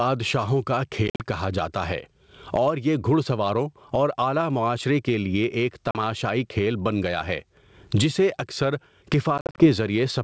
'بادشاہوں کا کھیل' کہا جاتا ہے، اور یہ گھڑ سواروں اور اعلیٰ معاشرے کے لیے ایک تماشائی کھیل بن گیا ہے، جسے اکثر کفالت کے ذریعے